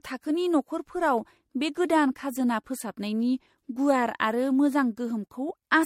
थाखोनि नखरफोराव बे गोदान खाजोना फोसाबनायनि गुवार आरो मोजां गोहोमखौ